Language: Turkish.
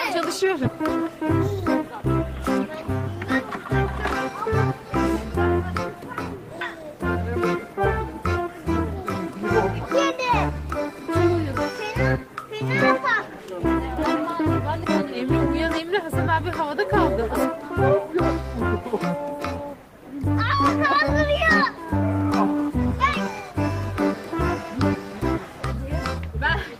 Çalışıyorum.